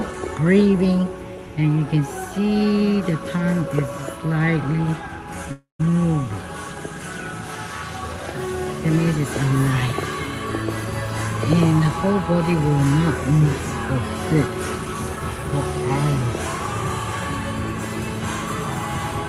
breathing and you can see the tongue is slightly moving. That means it's alive and the whole body will not move for fit for hours.